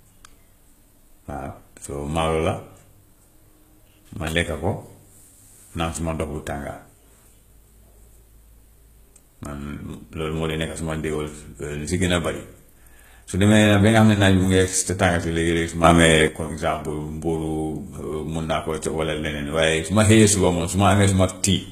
waaw so maalo la, ma lekk ko, naan suma ndox bu tànga, man loolu moo dee nekka suma ndéwal lu si gën a bari. Su demee nag ba nga xam ne naaj mu ngee àgg si te léegi-léegi su ma amee comme exemple mburu mun naa poñse walla leneen, waaye su ma xëyee suba moom su ma amee suma tea,